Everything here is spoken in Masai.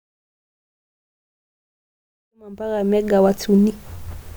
Keilepunye generetani ile engolon ositima mpaka megawatts uni